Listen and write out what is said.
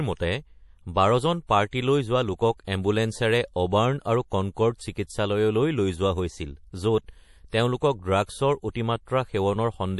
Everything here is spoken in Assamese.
মতে,১২ জন পাৰ্টিলৈ যোৱা লোকক এম্বুলেন্সেৰে অবাৰ্ন আৰু কনকৰ্ড চিকিৎসালয়লৈ লৈ যোৱা হৈছিল য’ত তেওঁলোকক ড্ৰাগছৰ অতিমাত্ৰা সেৱনৰ